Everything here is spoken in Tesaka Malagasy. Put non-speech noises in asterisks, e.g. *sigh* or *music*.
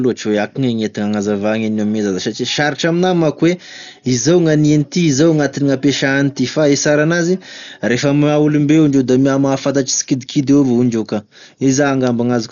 lôtry oe akogn'aia gn'etigna agnazavagny *unintelligible* satria sarotry aminà mako oe izao gn'ania an'ity izao gn'antony ampiasà an'ity fa e sara anazy refa maha-olombe eo ndreo da miha mahafantatry sikidikidy eo avao ndreo ka, izà ngamba ny azoko